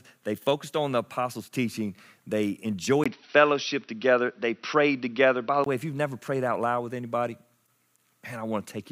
They focused on the apostles' teaching. They enjoyed fellowship together. They prayed together. By the way, if you've never prayed out loud with anybody, man, I want to take